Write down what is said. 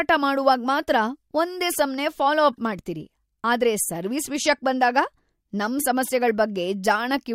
ಮಾಡುವಾಗ್‌ ಮಾತ್ರ ಒಂದೇ ಸಮ್ನೇ ಫಾಲೋ ಅಪ್ ಮಾಡ್ತೀರಿ ಆದ್ರೆ ಸರ್ವಿಸ್ ವಿಷ್ಯಕ್ ಬಂದಾಗ, ನಮ್ ಸಮಸ್ಯೆಗಳ್ ಬಗ್ಗೆ ಜಾಣ